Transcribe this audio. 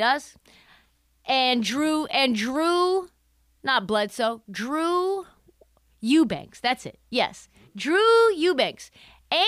does, and Drew and Drew, not Bledsoe, Drew Eubanks. That's it. Yes, Drew Eubanks.